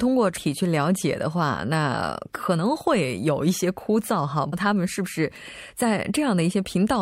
通过体去了解的话，那可能会有一些枯燥哈。不他们是不是在这样的一些频道